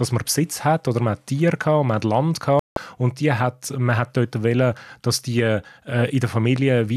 dass man Besitz hat oder man hat Tiere gehabt, man hat Land gehabt und die hat, man hat dort wollen, dass die äh, in der Familie